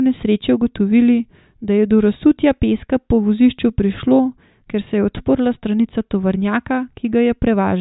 nesreče ugotovili, da je do razsutja peska po vozišču prišlo, ker se je odprla stranica tovornjaka, ki ga je prevažal.